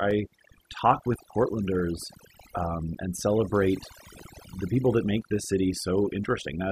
I talk with Portlanders um, and celebrate the people that make this city so interesting. Now,